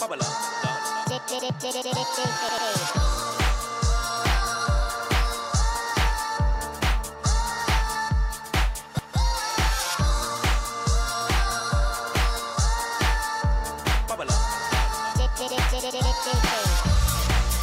Bubbler, Jay Faded.